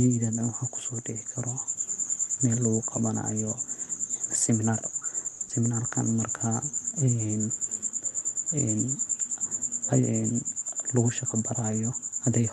niyadeyda kusodacayo meel luguqawanaayo siminar oo marka een oo lugushaqa barayo hadi